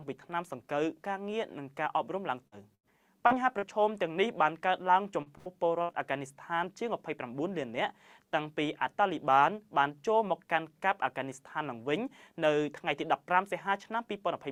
ពីឆ្នាំ សង្កូវការងារនិងការអប់រំឡើងទៅ។បញ្ហាប្រឈមទាំងនេះបានកើតឡើងចំពោះពលរដ្ឋអាហ្វហ្គានីស្ថានជាង29លាននាក់តាំងពីអាតាលីបានបានចូលមកកាន់កាប់អាហ្វហ្គានីស្ថានឡើងវិញនៅថ្ងៃទី15សីហាឆ្នាំ2021